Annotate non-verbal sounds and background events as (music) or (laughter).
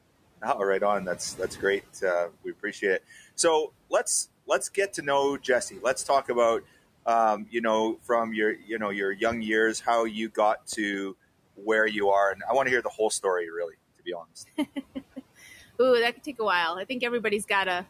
Oh, right on. That's that's great. Uh, we appreciate it. So let's let's get to know Jesse. Let's talk about um, you know, from your you know your young years, how you got to where you are, and I want to hear the whole story, really, to be honest. (laughs) Ooh, that could take a while. I think everybody's got a